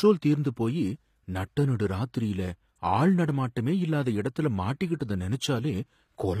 petrol தீர்ந்து போயி, நட்டநடு ராத்திரியில ஆள்நடமாட்டமே இல்லாத இடத்துல மாட்டிகிட்டத நெனச்சாலே